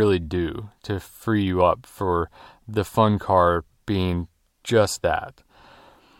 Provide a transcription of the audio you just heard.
really do to free you up for the fun car being just that